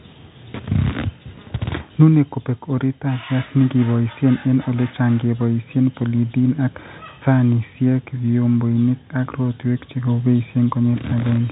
nune kobeek oritap piasinik ,kiboisye eng' ole cham keboisye polystyrene ,eng' sahanisyek, vyomboinik ak rotwek che kiboisye konyil agenge.